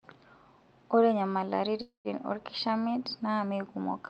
Ore nyamalaritin olkishamiet naa meekumok.